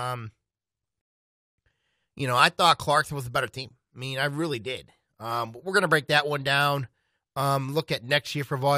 um, you know, I thought Clarkson was a better team. I mean, I really did. Um, we're going to break that one down um, look at next year for